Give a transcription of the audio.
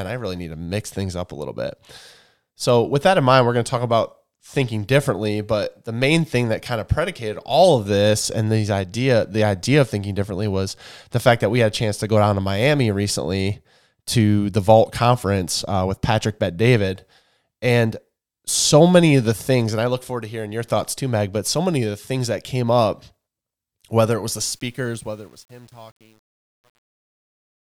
I really need to mix things up a little bit. So, with that in mind, we're going to talk about thinking differently, but the main thing that kind of predicated all of this and these idea, the idea of thinking differently was the fact that we had a chance to go down to Miami recently to the Vault conference uh, with Patrick Bet David, and so many of the things, and I look forward to hearing your thoughts too, Meg. But so many of the things that came up whether it was the speakers, whether it was him talking, whether it was just talking to other people